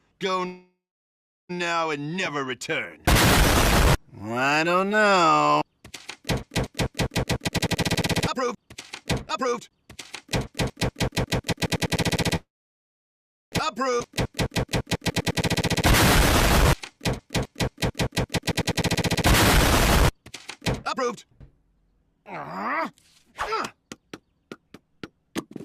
Go now and never return. I don't know. Approved. Approved approved. Approved. Uh -huh.